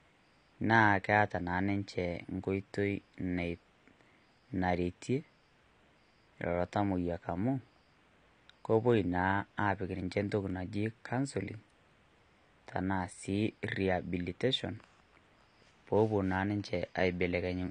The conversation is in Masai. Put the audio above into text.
naa keeta naa ninchee nkotoi nee nairetee lelo tamoyiak amu kepoo naa apiik ninche ntoki naji counselling tana sii rehabilitation poo opo naa ninchee aibelekenyu